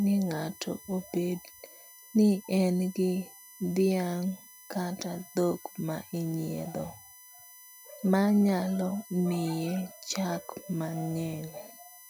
ni ng'ato obed ni en gi dhiang' kata dhok ma inyiedho manyalo miye chak mang'eny.